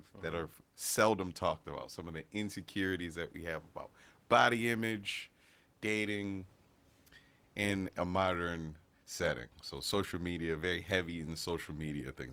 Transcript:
that uh-huh. are seldom talked about, some of the insecurities that we have about body image, dating in a modern setting. So social media, very heavy in social media, things